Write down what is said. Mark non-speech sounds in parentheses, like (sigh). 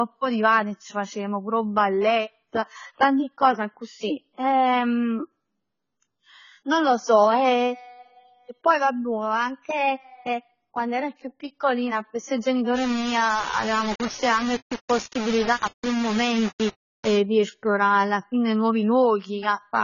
ngopp 'o divan e c' facevem pur 'o ballett. Tanti cose accussì. (hesitation) Non lo so (hesitation) poi vabbuo, anche quando era più piccolina, appriess 'e genitor meje avevamo forse anche più possibilità, più momenti di esplorare alla fine nuovi luoghi.